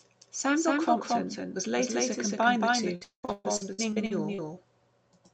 Samuel Crompton was later to combine the two to form the spinning mule.